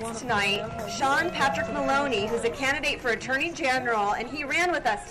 tonight Sean Patrick Maloney, who's a candidate for Attorney General, and he ran with us